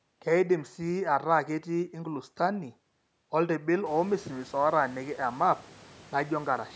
Keidim sii ataa ketii inclusterni ooltibil oomisismis ootaaniki emap naijio inkarash.